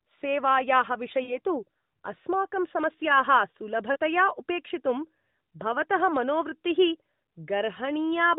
सेवायाः विषये तु अस्माकं समस्याः सुलभतया उपेक्षितुं भवतः मनोवृत्तिः गर्हणीया